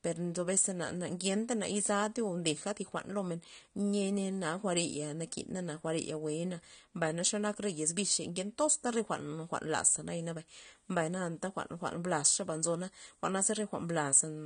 per nzo bes na- na ngenta na yezaltey o ndeja thi jwa'n lomen niay jwa'reya nakina jwa'reya jwe'y, mbay ze nak re yez bixre na ngen tozta re jwa'na jwa'n laza nabay mbay na anta jwa'n- jwa'n blaza nzoy jwa'naza re blaza